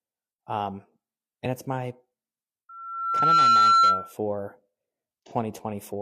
um and it's my kind of my mantra for 2024.